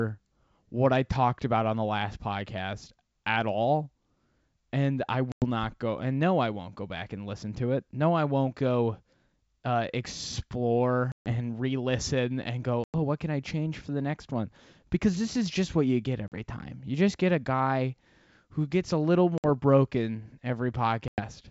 what I talked about on the last podcast at all, and I will not go. And no, I won't go back and listen to it. No, I won't go. Uh, explore and re-listen and go. Oh, what can I change for the next one? because this is just what you get every time. You just get a guy who gets a little more broken every podcast.